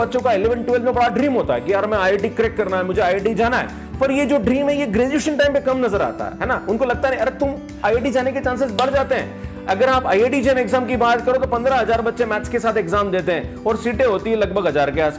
बच्चों का eleven twelfth में बड़ा ड्रीम होता है कि यार मैं आईआईटी क्रैक करना है मुझे आईआईटी जाना है पर ये जो ड्रीम है ये ग्रेजुएशन टाइम पे कम नजर आता है ना उनको लगता है अरे तुम आईआईटी जाने के चांसेस बढ़ जाते हैं अगर आप आई जन एग्जाम की बात करो तो पंद्रह हजार बच्चे मैथ्स के साथ एग्जाम देते हैं और सीटें होती है लगभग हजार के